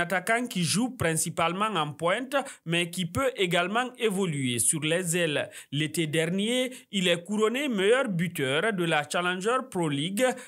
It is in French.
attaquant qui joue principalement en pointe mais qui peut également évoluer sur les L'été dernier, il est couronné meilleur buteur de la Challenger Pro League